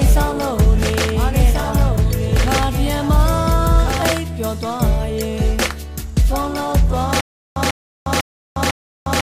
ေးကိုငါလေးဆောင်လို့နေခဲ့တာတည်းမှာအိပ်ပျော်သွားရင်ဖုန်းလို့သွာ